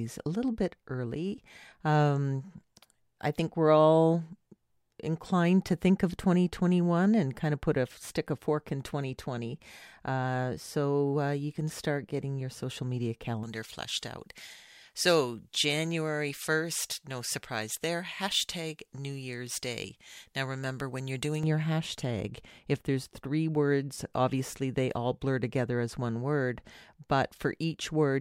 a little bit early? Um, I think we're all inclined to think of 2021 and kind of put a stick of fork in 2020. Uh, so uh, you can start getting your social media calendar fleshed out. So, January 1st, no surprise there, hashtag New Year's Day. Now, remember when you're doing your hashtag, if there's three words, obviously they all blur together as one word, but for each word,